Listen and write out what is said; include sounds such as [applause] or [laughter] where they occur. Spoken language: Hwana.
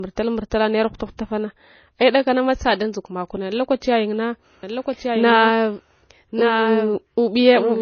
murtala murtala naira hutaf hutafana ai dakanam tsada ndzukmakunne unlokachiya yung nah na [hesitation] umbiye umbiya